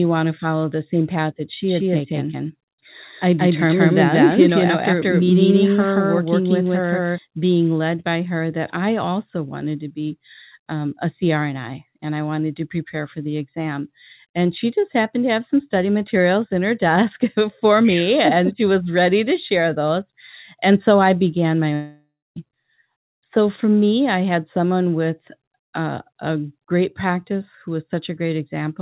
want to follow the same path that she had taken. I determined then, you know, after meeting her, working with her, being led by her, that I also wanted to be um, a CRNI and I wanted to prepare for the exam. And she just happened to have some study materials in her desk for me, and she was ready to share those. And so I began my So for me, I had someone with uh, a great practice who was such a great example,